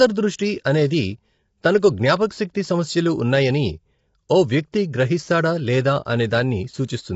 అంతర్దృష్టి అనేది తనకు జ్ఞాపకశక్తి సమస్యలు ఉన్నాయని ఓ వ్యక్తి గ్రహిస్తాడా లేదా అనేదాన్ని సూచిస్తుంది.